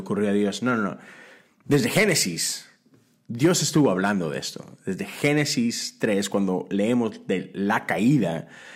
ocurrió a Dios. No, no, no. Desde Génesis, Dios estuvo hablando de esto. Desde Génesis 3, cuando leemos de la caída,